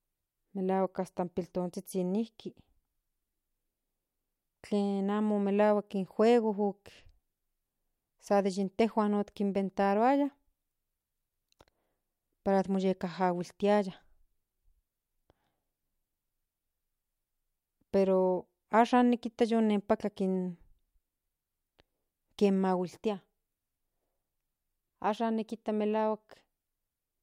kin amo melahuak in juego ok san yi nintejuan ikenventaruaya para moyakajualhuiltiaya pero ashan nikinta tonenpaka in kiema mahuiltia ashan neki kita melahuak